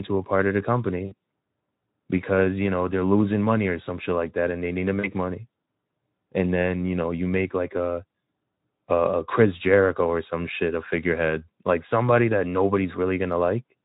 into a part of the company because you know they're losing money or some shit like that and they need to make money and then you know you make like a a Chris Jericho or some shit, a figurehead, like somebody that nobody's really gonna like.